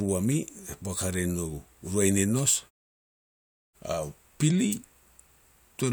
wami, boak hare no roi ni nous, a pili tuan